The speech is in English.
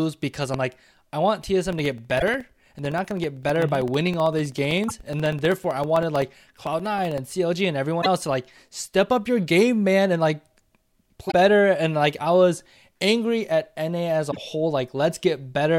because I'm like I want TSM to get better and they're not going to get better mm-hmm. by winning all these games. And then therefore, I wanted like Cloud Nine and CLG and everyone else to like step up your game, man, and like play better and like I was angry at NA as a whole like let's get better